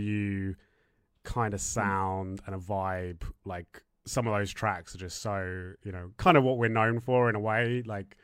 overview kind of mm. sound mm. and a vibe. Like some of those tracks are just so, you know, kind of what we're known for in a way. Like,